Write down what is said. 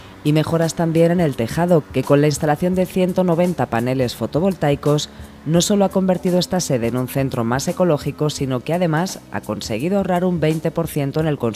y mejoras también en el tejado, que con la instalación de 190 paneles fotovoltaicos no solo ha convertido esta sede en un centro más ecológico, sino que además ha conseguido ahorrar un 20% en el